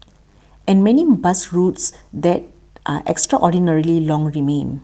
and many bus routes that are extraordinarily long remain